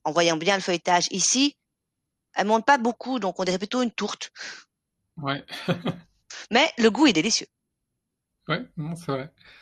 en voyant bien le feuilletage. Ici, elle monte pas beaucoup, donc on dirait plutôt une tourte. Ouais. Mais le goût est délicieux. Ouais, c'est vrai.